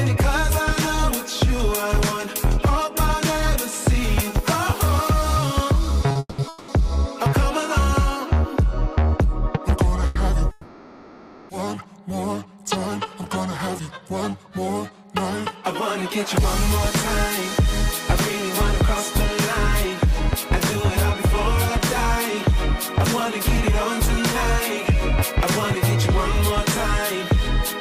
more time. I'm gonna have you one more night. I wanna get you one more time.